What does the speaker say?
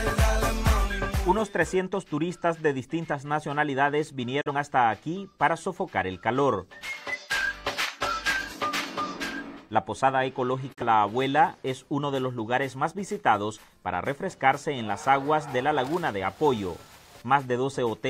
Unos 300 turistas de distintas nacionalidades vinieron hasta aquí para sofocar el calor. La posada ecológica La Abuela es uno de los lugares más visitados para refrescarse en las aguas de la laguna de Apoyo. Más de 12 hoteles